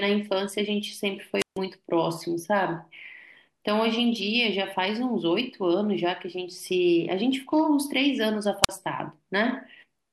na infância a gente sempre foi muito próximo, sabe? Então, hoje em dia, já faz uns oito anos já que a gente se. A gente ficou uns três anos afastado, né?